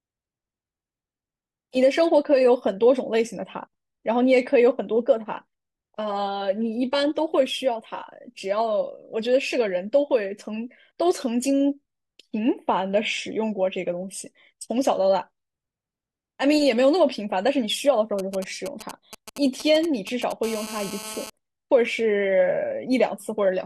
你的生活可以有很多种类型的它，然后你也可以有很多个它。呃，你一般都会需要它，只要我觉得是个人都会曾都曾经频繁的使用过这个东西，从小到大，I mean 也没有那么频繁，但是你需要的时候就会使用它，一天你至少会用它一次，或者是一两次，或者两